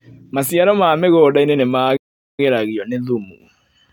Maciaro ma mĩgundainĩ nĩmagĩragio nĩ thumu.